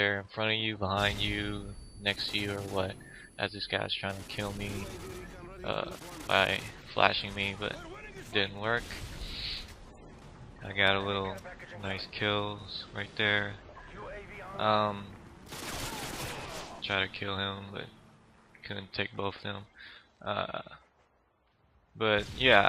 they're in front of you, behind you, next to you or what as this guy's trying to kill me uh, by flashing me but didn't work I got a little nice kills right there um, try to kill him but couldn't take both of them uh, but yeah,